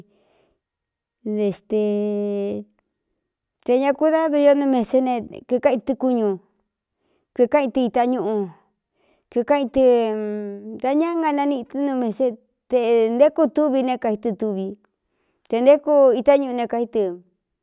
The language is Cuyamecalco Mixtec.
i ete ña kudadu io nú mesé ne kīkáꞌ i tɨ́ kúñu kkáꞌ in tɨ itá ñuꞌu kkaꞌa i tɨ dā ña nga naniꞌitɨ́ nú mese te nté ku túvi ne kaí tɨ tuvi te nté ku itá ñuꞌu ne kaí tɨ